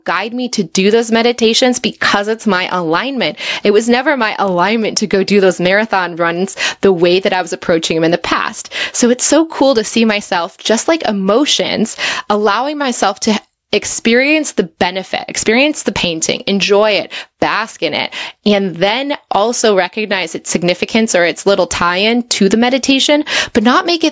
guide me to do those meditations because it's my alignment. It was never my alignment to go do those marathon runs the way that I was approaching them in the past. So it's so cool to see myself just like emotions, allowing myself to experience the benefit, experience the painting, enjoy it, bask in it, and then also recognize its significance or its little tie in to the meditation, but not make it